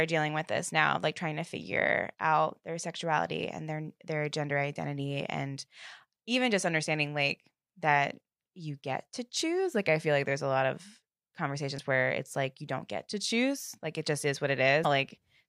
are dealing with this now, like trying to figure out their sexuality and their their gender identity and even just understanding like that you get to choose. Like I feel like there's a lot of conversations where it's like you don't get to choose. Like it just is what it is. no, like